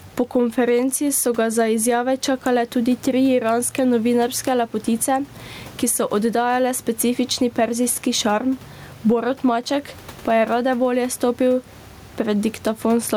Po konferenci so ga za izjave čakale tudi tri iranske novinarske lepotice, ki so oddajale specifični perzijski šarm, Borut Maček pa je rade volje stopil pred diktafon